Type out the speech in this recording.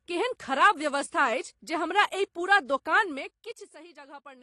केहन खराब व्यवस्था अछि जे हमरा एहि पूरा दोकानमे किछु सही जगहपर